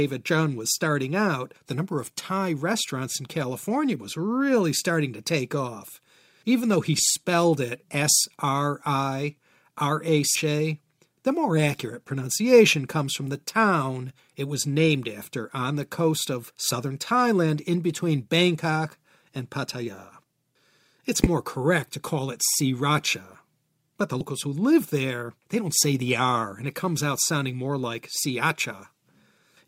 David John was starting out, the number of Thai restaurants in California was really starting to take off. Even though he spelled it S R I R A C A, the more accurate pronunciation comes from the town it was named after on the coast of southern Thailand in between Bangkok and Pattaya. It's more correct to call it Sriracha but the locals who live there, they don't say the R, and it comes out sounding more like Siacha.